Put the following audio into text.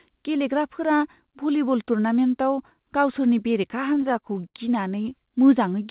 गेलेग्राफोरा भलिब'ल टुर्नामेन्टआव गावसोरनि बेरेखा हानजाखौ गिनानै मोजाङै